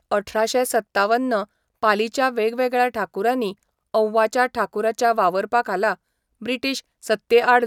अठराशें सत्तावन पालीच्या वेगवेगळ्या ठाकुरांनी औवाच्या ठाकुराच्या वावरपाखाला ब्रिटीश सत्तेआड